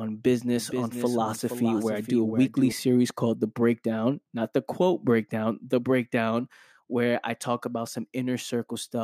on business, on philosophy, where I do a weekly series called The Breakdown, not the quote breakdown, The Breakdown, where I talk about some inner circle stuff